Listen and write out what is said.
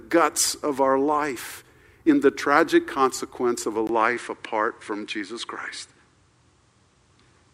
guts of our life in the tragic consequence of a life apart from Jesus Christ.